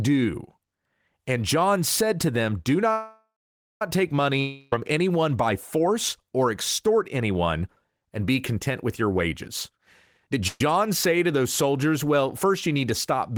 do and John said to them do not take money from anyone by force or extort anyone and be content with your wages did John say to those soldiers, Well, first you need to stop